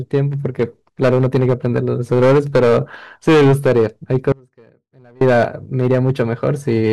tiempo, porque claro, uno tiene que aprender los errores, pero sí me gustaría. Hay cosas vida me iría mucho mejor si